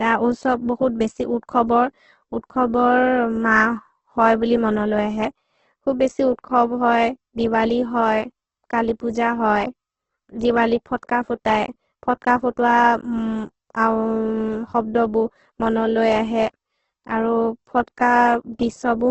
उन्सो बोहुत् बेसि उत्कोबोर्। उत्कोबोर् म होइ बोलि मोनोलो एहे। हु बेसि उत्कोब् होइ, दिवलि होइ, कलि पुज होइ, दिवलि फत्क फोतै। फत्क फोतुअ होब्दोबु मोनोलो एहे। अरो फत्क दिसोबु